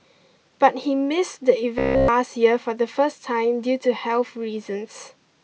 but he missed the event last year for the first time due to health reasons